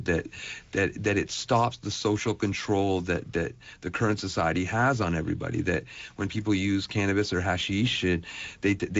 that that that it stops the social control that that the current society has on everybody that when people use cannabis or hashish it, they they